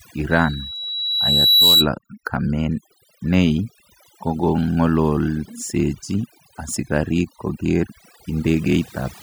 Iran, Ayatollah Khamenei kokongololseji asikarik koger idegeit tab